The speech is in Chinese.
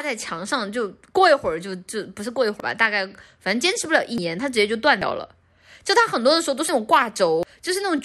在墙上，就过一会儿就就不是过一会吧，大概反正坚持不了一年，它直接就断掉了。就它很多的时候都是那种挂轴。就是那种